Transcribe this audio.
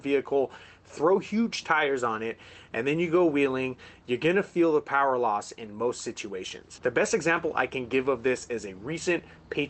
vehicle throw huge tires on it, and then you go wheeling, you're gonna feel the power loss in most situations. The best example I can give of this is a recent